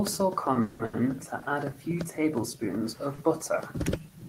also common to add a few tablespoons of butter.